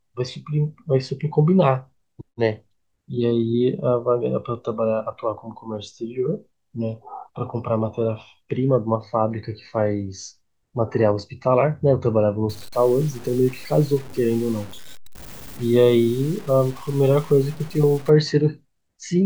vai super, vai super combinar, né? E aí, a vaga é para trabalhar, atuar como comércio exterior, né? Para comprar matéria-prima de uma fábrica que faz material hospitalar, né? Eu trabalhava no hospital antes, então meio que casou, querendo ou não. E aí, a melhor coisa é que eu tenho um parceiro. Sim,